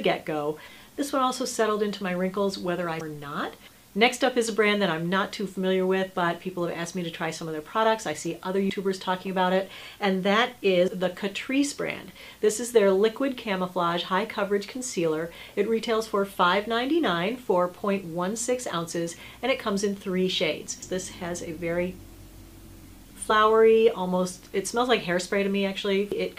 get-go. This one also settled into my wrinkles whether I or not. Next up is a brand that I'm not too familiar with, but people have asked me to try some of their products. I see other YouTubers talking about it, and that is the Catrice brand. This is their Liquid Camouflage High Coverage Concealer. It retails for $5.99 for 0.16 ounces, and it comes in three shades. This has a very flowery, almost, it smells like hairspray to me actually. It